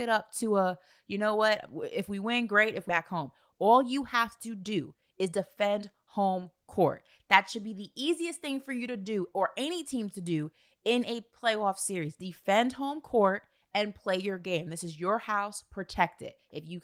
it up to a, you know what, if we win, great. If we back home. All you have to do is defend home court. That should be the easiest thing for you to do or any team to do in a playoff series. Defend home court and play your game. This is your house, protect it. If you